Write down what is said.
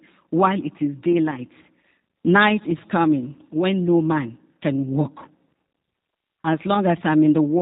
while it is daylight. Night is coming when no man can walk. As long as I'm in the world,